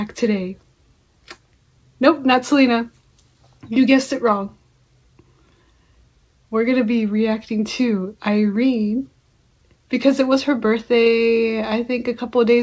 today. Nope, not Celina. You guessed it wrong. We're going to be reacting to Irene because it was her birthday, I think, a couple days